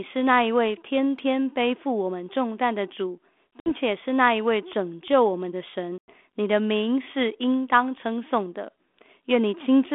是那一位天天背负我们重担的主，并且是那一位拯救我们的神。你的名是应当称颂的，愿你亲自